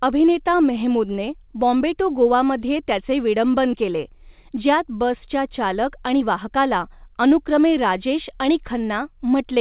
अभिनेता मेहमूदने बॉम्बे टू गोवा मध्ये त्याचे विडंबन केले, ज्यात बसच्या चालक आणि वाहकाला अनुक्रमे 'राजेश' आणि 'खन्ना' म्हटले